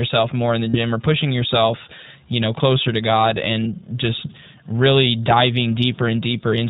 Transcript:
yourself more in the gym or pushing yourself, you know, closer to God and just really diving deeper and deeper into